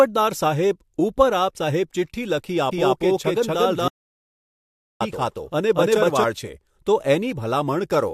વહીવટદાર સાહેબ ઉપર આપ સાહેબ ચિઠ્ઠી લખી આપો કે છગનલાલ ખાતો અને બચરવાળ છે, તો એની ભલામણ કરો.